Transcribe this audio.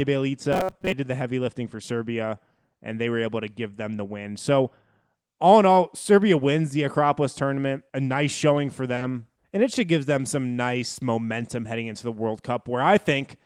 Bjelica, they did the heavy lifting for Serbia, and they were able to give them the win. So all in all, Serbia wins the Acropolis tournament. A nice showing for them. And it should give them some nice momentum heading into the World Cup, where I think